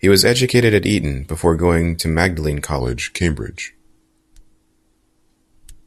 He was educated at Eton, before going on to Magdalene College, Cambridge.